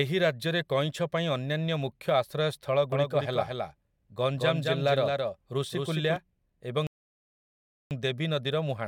ଏହି ରାଜ୍ୟରେ କଇଁଛ ପାଇଁ ଅନ୍ୟାନ୍ୟ ମୁଖ୍ୟ ଆଶ୍ରୟସ୍ଥଳ ଗୁଡ଼ିକ ହେଲା ଗଞ୍ଜାମ ଜିଲ୍ଲାର ଋଷିକୂଲ୍ୟା ଏବଂ ଦେବୀ ନଦୀର ମୁହାଣ